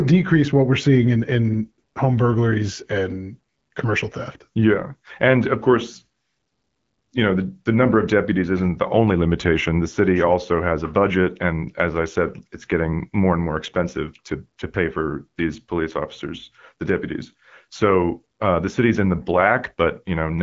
decrease what we're seeing in, in home burglaries and commercial theft. Yeah. And of course, you know, the, the number of deputies isn't the only limitation. The city also has a budget, and as I said, it's getting more and more expensive to to pay for these police officers, the deputies. So uh, the city's in the black, but you know,